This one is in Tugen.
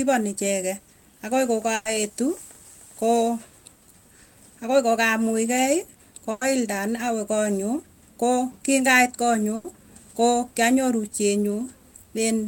icheket. Akoi kokaetu koo akoi kokamuigei, koildani awee konyuu, ko kingait konyuu, koo kianyoru chi nyuu en